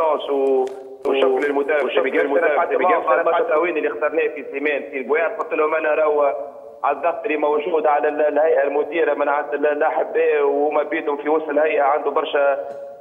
شونس و وشكر للمدرب سامي قفش انا قعدت معهم بعد ماتش تطاوين اللي خسرناه في سيمان في البويات قلت لهم انا راهو الظفري موجود على الهيئه المديره من عند الاحباء وما بيدهم في وسط الهيئه عنده برشا